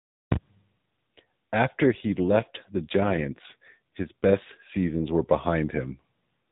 After he left the Giants, his best seasons were behind him.